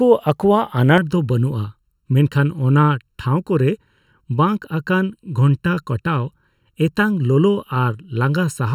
ᱠᱚ ᱟᱠᱚᱣᱟᱜ ᱟᱱᱟᱴ ᱫᱚ ᱵᱟᱹᱱᱩᱜᱼᱟ, ᱢᱮᱱᱠᱷᱟᱱ ᱚᱱᱟ ᱴᱷᱟᱶ ᱠᱚᱨᱮ ᱵᱟᱸᱠ ᱟᱠᱟᱱ ᱜᱷᱚᱱᱴᱟ ᱠᱟᱴᱟᱣ, ᱮᱛᱟᱜ ᱞᱚᱞᱚ ᱟᱨ ᱞᱟᱸᱜᱟ ᱥᱟᱦᱟᱣ